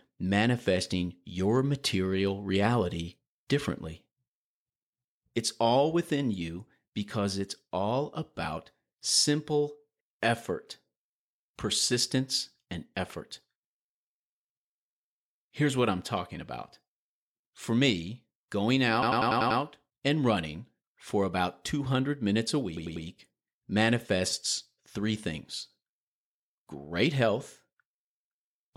manifesting your material reality differently. It's all within you because it's all about simple effort, persistence, and effort. Here's what I'm talking about. For me, going out and running for about 200 minutes a week manifests three things great health,